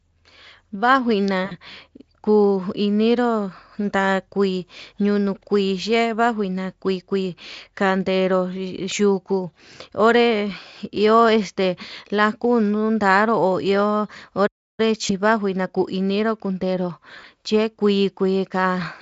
Banjuina kuu enero ndakui yunukui yee vanjuina kui kui kandero, yuku onre este lakun n ru hu iho onre chivanjuina kuu inero kundero che kui kuika,